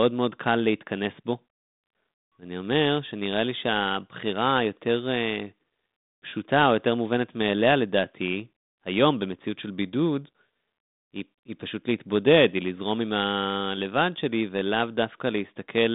מאוד קל להתכנס בו. אני אומר שנראה לי שהבחירה היותר אה, פשוטה או יותר מובנת מאליה, לדעתי, היום, במציאות של בידוד, היא, היא פשוט להתבודד, היא לזרום עם הלבד שלי, ולאו דווקא להסתכל